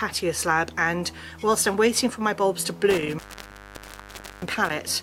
patio slab and whilst I'm waiting for my bulbs to bloom, pallet